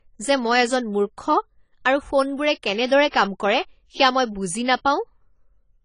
যে মই এজন মূৰ্খ আৰু ফোনবোৰে কেনেদৰে কাম কৰে সেয়া মই বুজি নাপাওঁ?